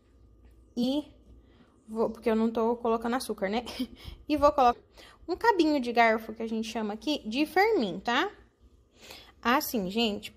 e Vou, porque eu não tô colocando açúcar, né? E vou colocar um cabinho de garfo, que a gente chama aqui, de fermento, tá? Assim, gente,